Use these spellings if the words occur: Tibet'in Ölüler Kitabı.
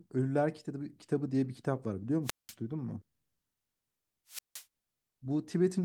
Ölüler Kitabı, kitabı diye bir kitap var biliyor hiç duydun mu? Bu Tibet'in